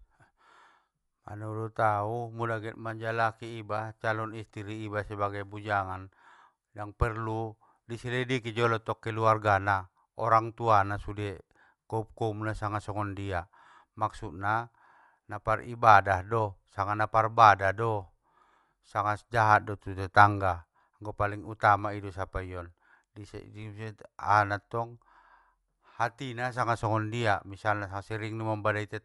Manurut au mula get manjalaki iba, calon istiri iba sebagai bujangan, yang perlu, i selidiki jolo tong keluargana, orang tuana sude koum koumna sanga songondia, maksudna naparibadah do, sanga naparbada do, sanga jahat do tu tetangga, anggo paling utama, ido sapai jolo, ahana tong, hatina sanga songondia, misalna sering do mambadai